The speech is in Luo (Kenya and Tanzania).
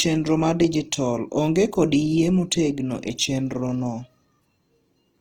chenro mar dijital onge kod yie motego e chienrono